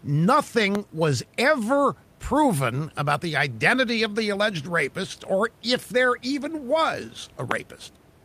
Nothing was ever proven about the identity of the alleged rapist or if there even was a rapist.